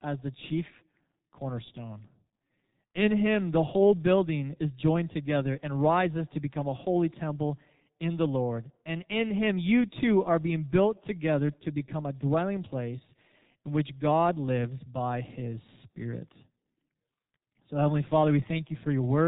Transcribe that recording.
as the chief cornerstone. In him, the whole building is joined together and rises to become a holy temple in the Lord. And in him, you too are being built together to become a dwelling place in which God lives by his Spirit. So, Heavenly Father, we thank you for your word.